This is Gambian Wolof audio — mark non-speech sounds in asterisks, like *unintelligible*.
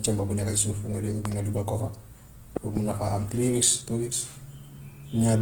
na *unintelligible* bu nekka ci suuf mun nga dee ut li nga dugal ko fa, kooku mun na faa am three weeks, two weeks, ñaar